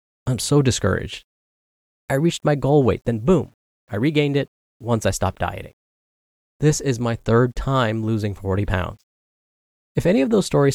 I'm so discouraged. I reached my goal weight, then boom, I regained it once I stopped dieting. This is my third time losing 40 pounds. If any of those stories